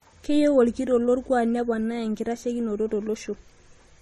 Keyieu olkitok lorkuak neponaa enkitashekinoto tolosho